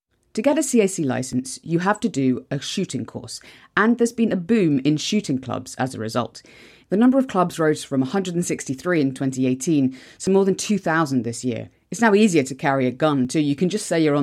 To get a CAC license, you have to do a shooting course, and there's been a boom in shooting clubs as a result. The number of clubs rose from 163 in 2018 to more than 2,000 this year. It's now easier to carry a gun, too. You can just say you're on